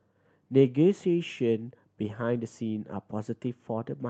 negotiation behind the scene are positive for the